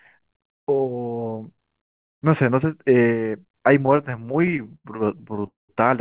o No sé, entonces eh, hay muertes muy bru- brutales,